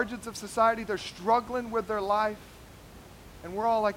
margins of society. They're struggling with their life. And we're all like,